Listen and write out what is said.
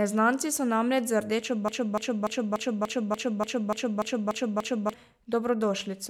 Neznanci so namreč z rdečo dobrodošlico.